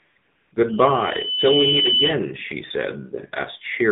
‘Good-bye, till we meet again!’ she said as cheerfully